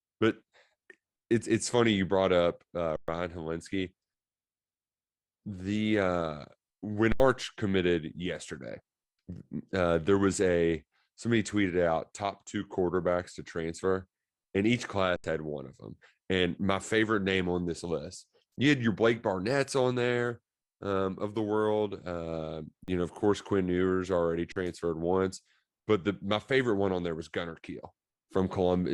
but it's it's funny you brought up uh, Ryan Hilinski the uh, when Arch committed yesterday, uh, there was a somebody tweeted out top two quarterbacks to transfer, and each class had one of them. And my favorite name on this list, you had your Blake Barnett's on there um, of the world. Uh, you know, of course, Quinn Ewers already transferred once, but the my favorite one on there was Gunner Kiel from Columbus,